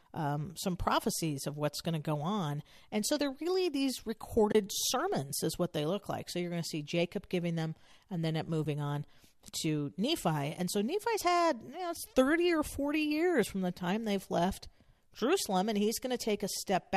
um, some prophecies of what's going to go on. And so they're really these recorded sermons, is what they look like. So you're going to see Jacob giving them and then it moving on to Nephi. And so Nephi's had you know, 30 or 40 years from the time they've left Jerusalem. And he's going to take a step